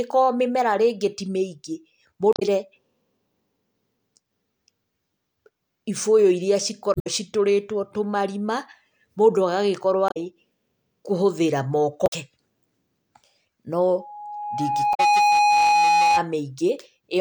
angĩgĩkorwo mĩmera rĩngĩ ti mĩingĩ, mũndũ ahũthĩre ibũyũ irĩa cikoragwo citũrĩtwo tũmarima, mũndũ agagĩkorwo kũhũthĩra moko No ndĩngĩkorwo ĩgĩbatara mĩmera mĩingĩ, ĩo